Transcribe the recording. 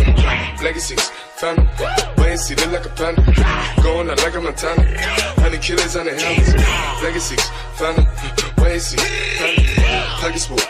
van. Legacies, Phantom, way and see, look like a panda. Going out like a Montana, honey killers on the helmets. Legacies, Phantom, way and see, family. Pockets full,